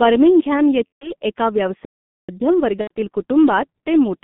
Birmingham येथील एका व्यावसायिक मध्यम वर्गातील कुटुंबात ते मोठे